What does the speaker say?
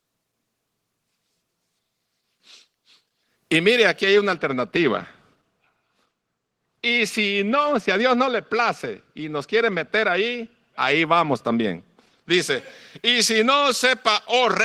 Y mire, aquí hay una alternativa. Y si no, si a Dios no le place y nos quiere meter ahí, ahí vamos también. Dice, y si no sepa, oh